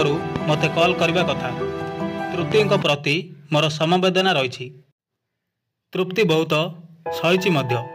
ମୋତେ କଲ୍ କରିବା କଥା ତୃପ୍ତିଙ୍କ ପ୍ରତି ମୋର ସମବେଦନା ରହିଛି ତୃପ୍ତି ବହୁତ ସହିଛି ମଧ୍ୟ